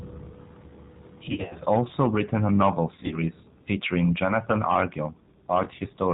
He has also written a novel series featuring Jonathan Argyll, art historian.